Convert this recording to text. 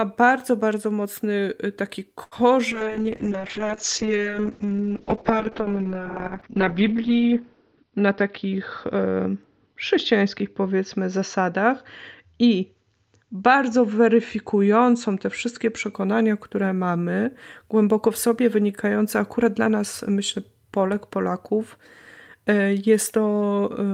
bardzo, bardzo mocny y, taki korzeń, narrację mm, opartą na, na Biblii, na takich e, chrześcijańskich, powiedzmy, zasadach i bardzo weryfikującą te wszystkie przekonania, które mamy, głęboko w sobie wynikające akurat dla nas, myślę, Polek, Polaków, y, jest to